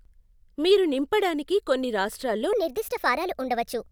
మీరు నింపడానికి కొన్ని రాష్ట్రాల్లో నిర్ధిష్ట ఫారాలు ఉండవచ్చు.